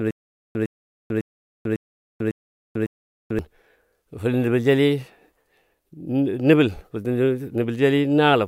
fulnəbɔ jeli nəbəl, fultə nə nəbɔ jeli naaləb,